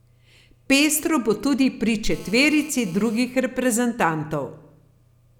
Pestro bo tudi pri četverici drugih reprezentantov.